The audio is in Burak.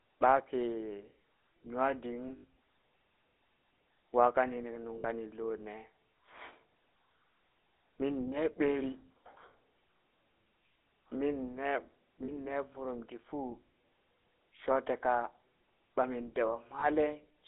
ɓakii nywaadikung waakan nung ka ninloo nee, min nee ɓeeri min nee min nee vurum ti fuu shoti ka ɓa min daba maale